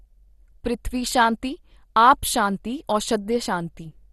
ਪ੍ਰਿਥਵੀ ਸ਼ਾਂਤੀ ਆਪ ਸ਼ਾਂਤੀ ਔਸ਼ਧਯ ਸ਼ਾਂਤੀ।